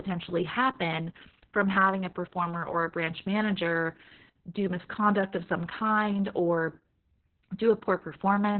potentially happen from having a performer or a branch manager do misconduct of some kind or do a poor performance